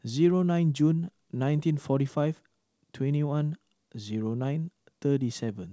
zero nine June nineteen forty five twenty one zero nine thirty seven